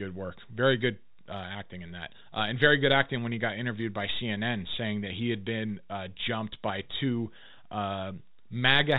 good work. Very good uh, acting in that, uh, and very good acting when he got interviewed by CNN, saying that he had been uh, jumped by two. Uh, MAGA